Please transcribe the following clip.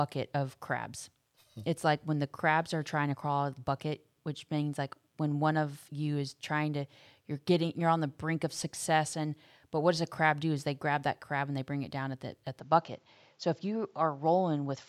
bucket of crabs, it's like when the crabs are trying to crawl out of the bucket, which means like when one of you is trying to you're getting you're on the brink of success and but what does a crab do is they grab that crab and they bring it down at the at the bucket. So if you are rolling with